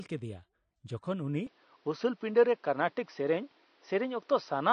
ᱠᱮᱫᱮᱭᱟ ᱡᱚᱠᱷᱚᱱ ᱩᱱᱤ ᱩᱥᱩᱞ ᱯᱤᱸᱰᱟᱹᱨᱮ ᱠᱚᱨᱱᱟᱴᱤᱠ ᱥᱮᱨᱮᱧ ᱥᱮᱨᱮᱧ ᱚᱠᱛᱚ ᱥᱟᱱᱟᱢ